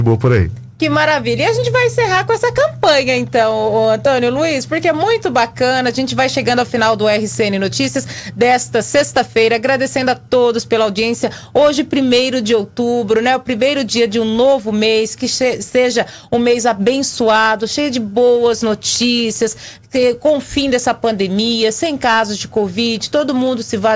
boa por aí. Que maravilha. E a gente vai encerrar com essa campanha, então, Antônio Luiz, porque é muito bacana. A gente vai chegando ao final do RCN Notícias desta sexta-feira, agradecendo a todos pela audiência. Hoje, primeiro de outubro, né? O primeiro dia de um novo mês, que seja um mês abençoado, cheio de boas notícias, com o fim dessa pandemia, sem casos de Covid, todo mundo se